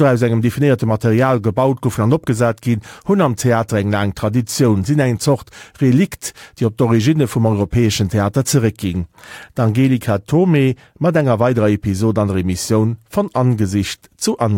aus engem definierte Material gebaut goufen an opgesat ginn, hunn am Theater eng eng Traditionun sinn eng zocht Relikt, die op d'Origine vum europäesschen Theater zerekging. D'Angelika Tome mat enger weiderer Episode an Remissionioun von Angesicht zu